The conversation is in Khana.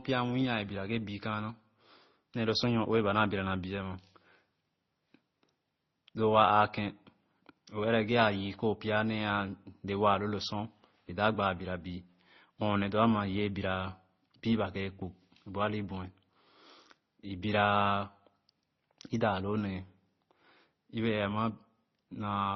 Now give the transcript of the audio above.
nalle lo sor nyorue ba naa bira naabii ama lowaa aakẽn o eye ge a yiikõõ pya nẽẽ ale waalõõ lo sor bi dap gbãã birabii poneh doo ama ewee birabii ewee kere kpug bu alii bue i bira edãã loonee bu aliibue yebe eẽama na